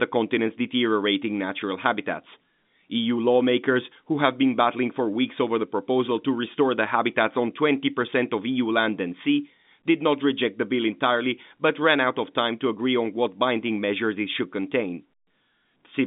the continent's deteriorating natural habitats. EU lawmakers, who have been battling for weeks over the proposal to restore the habitats on 20% of EU land and sea, did not reject the bill entirely but ran out of time to agree on what binding measures it should contain. Cypriot